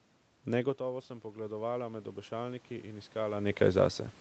Negotovo sem pogledovala med obešalniki in iskala nekaj zase.